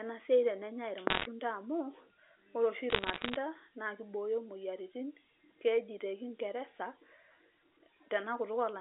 enasiai tenenyai irmatunda amu, ore oshi irmatunda, na kibooyo moyiaritin, keji tekingeresa, tenakutuk